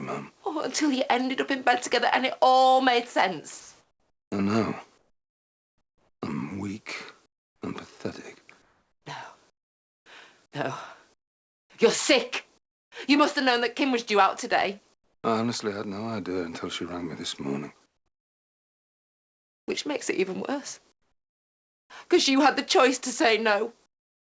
home. Oh, until you ended up in bed together and it all made sense. I know. I'm weak. I'm pathetic. No. No. You're sick. You must have known that Kim was due out today. I honestly had no idea until she rang me this morning. Which makes it even worse. Because you had the choice to say no.